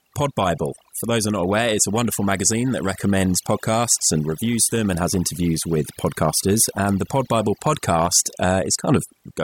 Pod Bible. For those who are not aware, it's a wonderful magazine that recommends podcasts and reviews them and has interviews with podcasters. And the Pod Bible podcast uh, is kind of goes